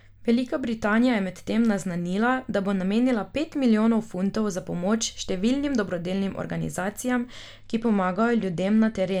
Velika Britanija je medtem naznanila, da bo namenila pet milijonov funtov za pomoč številnim dobrodelnim organizacijam, ki pomagajo ljudem na